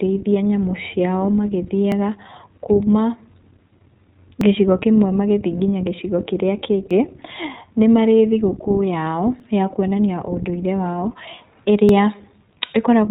makĩrĩithia nyamũ ciao magĩthiaga kuma gĩcigo kĩmwe magĩthiĩ kinya gĩcigo kĩrĩa kĩngĩ, nĩ marĩ thigũkũ yao ya kuonania ũndũire wao, ĩrĩa ĩkoragwo